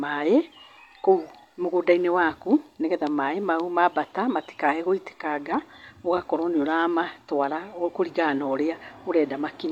maaĩ kũu mũgũnda-inĩ waku, nĩgetha maaĩ mau mambata matikae gũitĩkanga, ũgakorwo nĩũramatwara kũringa na ũrĩa ũrenda makinye